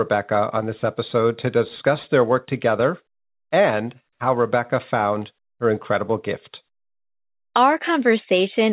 Rebecca on this episode to discuss their work together and how Rebecca found her incredible gift. Our conversation